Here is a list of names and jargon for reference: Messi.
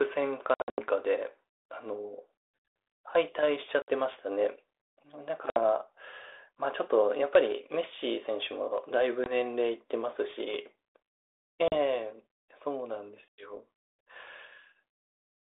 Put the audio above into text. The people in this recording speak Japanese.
戦か何かで、あの、敗退しちゃてましたね。だから、まあちょっと、やっぱりメッシ選手もだいぶ年齢いってますし、ええ、そうなんですよ。